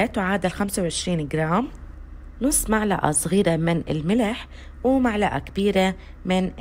تعادل 25 جرام نص معلقة صغيرة من الملح ومعلقة كبيرة من